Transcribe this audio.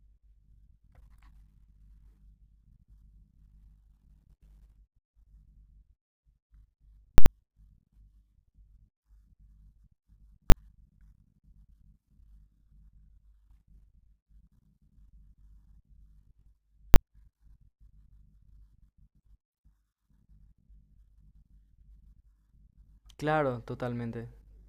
Claro, totalmente.